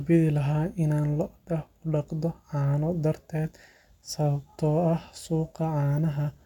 doorbidi lahaa inaan lo’da u dhaqdo caano darteed sababtoo ah suuqa caanaha